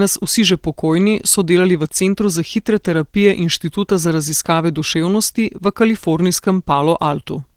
vsi že pokojni, so delali v centru za hitre terapije Inštituta za raziskave duševnosti v kalifornijskem Palo Altu.